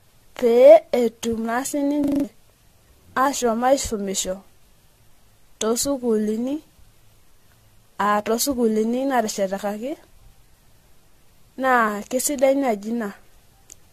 pee etum naa sii ninche aashom aisumisho toosukuulini, aa toosukuulini naateshetakaki, naa kisidai naaji ina.